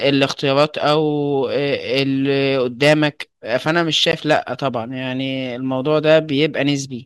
الاختيارات او آه، اللي قدامك آه، فانا مش شايف لا طبعا يعني الموضوع ده بيبقى نسبي